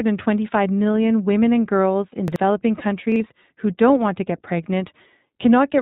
225 million women and girls in developing countries who don't want to get pregnant cannot get